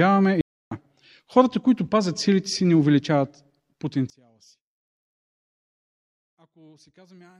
и Хората, които пазят силите си, не увеличават потенциала си. Ако си казваме, а